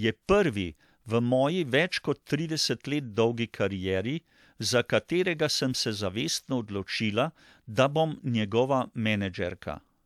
je prvi v moji več kot trideset let dolgi karieri, za katerega sem se zavestno odločila, da bom njegova menedžerka.